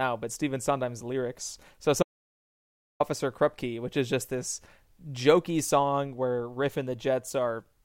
now, but Stephen Sondheim's lyrics. So something Officer Krupke, which is just this jokey song where Riff and the Jets are,